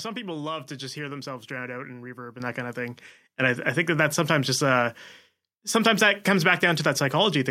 some people love to just hear themselves drowned out in reverb and that kind of thing. And I, I think that that's sometimes just uh sometimes that comes back down to that psychology thing